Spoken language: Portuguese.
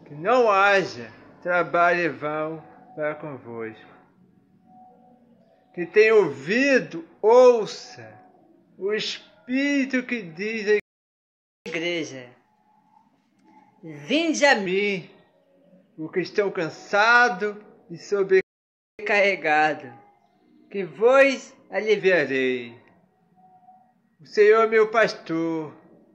que não haja trabalho vão para convosco. Que tem ouvido, ouça o Espírito que diz à igreja. Vinde a mim, o que estão cansados e sobrecarregado, que vos aliviarei. O Senhor é meu pastor,